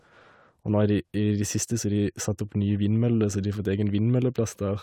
Og nå i de i det siste så har de satt opp nye vindmøller, så de har fått egen vindmølleplass der.